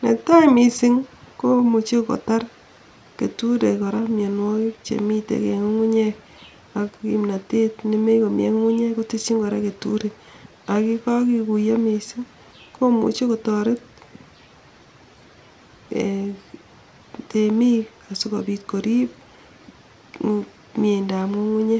Netai mising komuche kotar keturek kora mianwokik chemitei en ngungunyek ak kimnatet nemakomitei en ngungunyek kotesyin kora keturek ak ye kakekuiyo mising komuche kotoret ee temik asikomuch korip mieindoab ngungunyek.